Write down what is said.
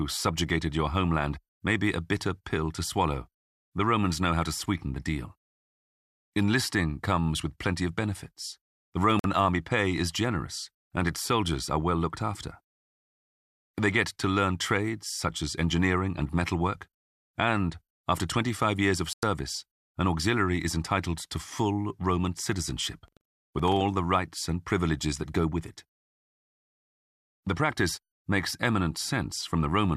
subjugated your homeland may be a bitter pill to swallow, the Romans know how to sweeten the deal. Enlisting comes with plenty of benefits. The Roman army pay is generous, and its soldiers are well looked after. They get to learn trades such as engineering and metalwork, and, after 25 years of service, an auxiliary is entitled to full Roman citizenship, with all the rights and privileges that go with it. The practice makes eminent sense from the Roman